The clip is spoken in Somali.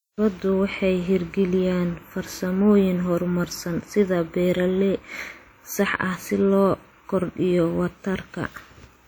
Ururadu waxay hirgeliyaan farsamooyin horumarsan sida beeralayn sax ah si loo kordhiyo waxtarka.